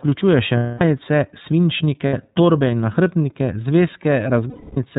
vključuje še majice, svinčnike, torbe in nahrbtnike, zvezke, razglednice,